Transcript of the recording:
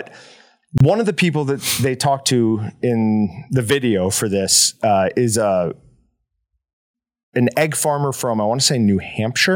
one of the people that they talked to in the video for this uh, is a an egg farmer from, I want to say New Hampshire,